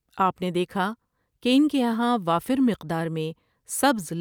آپ نے دیکھا کہ ان کے یہاں وافر مقدار میں سبز